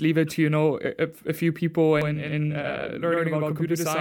leave it to you know a, a few people and and uh, learning about computer science